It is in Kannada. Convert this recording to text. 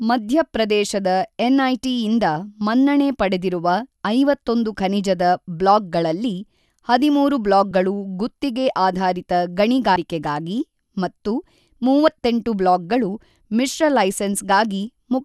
ಮಧ್ಯಪ್ರದೇಶದಎನ್ಐಟಿಯಿಂದ ಮನ್ನಣೆ ಪಡೆದಿರುವ ೫೧ ಖನಿಜದ ಬ್ಲಾಕ್ಗಳಲ್ಲಿ ೧೩ ಬ್ಲಾಕ್ಗಳು ಗುತ್ತಿಗೆ ಆಧಾರಿತ ಗಣಿಗಾರಿಕೆಗಾಗಿ ಮತ್ತು 38 ಬ್ಲಾಕ್ಗಳು ಮಿಶ್ರಲೈಸೆನ್ಸ್ ಗಾಗಿ